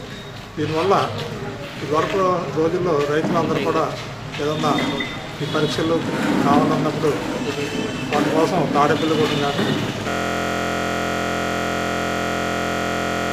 దీనివల్ల ఇదివరకు రోజుల్లో రైతులందరూ కూడా ఏదన్నా ఈ పరీక్షలు కావాలన్నప్పుడు వాటి కోసం తాడేపల్లి కూడా కానీ